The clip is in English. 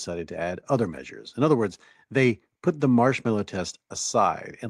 decided to add other measures. In other words, they put the marshmallow test aside and